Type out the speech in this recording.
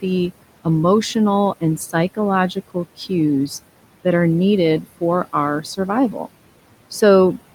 the emotional and psychological cues that are needed for our survival. So,